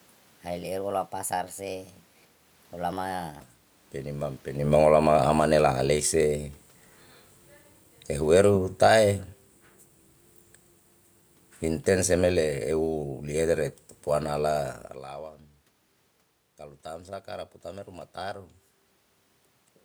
Hae lieru lau pasar se olama penimbang penimbang olama amane la'aleise ehu eru tae hinten se mele'e eu liere tupuana la lawam, kalu tam saka araputa me rumataru,